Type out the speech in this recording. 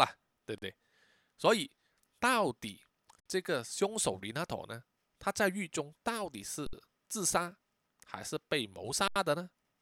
了，对不对？所以到底。这个凶手林纳托呢？他在狱中到底是自杀还是被谋杀的呢？